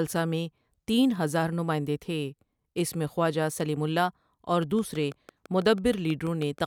جلسہ میں تین ہزار نماٸندے تھے اس میں خواجہ سلیم اللہ اور دوسرے مدبرّ لیڈروں نے